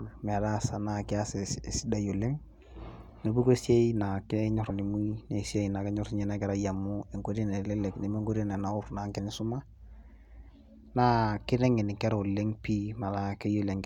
metaasa naa kias esidai oleng nepuku esiai naa kenyor ormwalimui esiai naa kenyor sii ninye ina kerai amu enkoitoi naitelelek amu meenkoitoi naitanaur inkera teneisuma naa keiteng'en enkerai metaa keyiolo